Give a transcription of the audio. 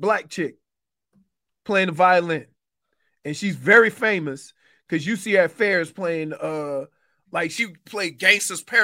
black chick playing the violin, and she's very famous because you see her at fairs playing uh like she played Gangsta's